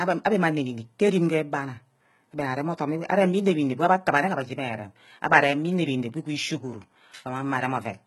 abbe mme anor enick-nick kerimbe banna abbe nna arem odom inep-inep igu chiguru amang mme erem oven,